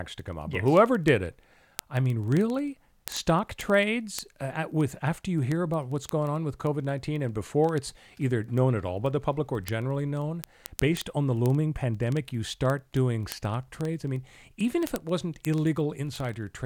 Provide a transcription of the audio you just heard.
facts to come out. Yes. But whoever did it, I mean, really? Stock trades uh, with after you hear about what's going on with COVID nineteen and before it's either known at all by the public or generally known, based on the looming pandemic, you start doing stock trades. I mean, even if it wasn't illegal insider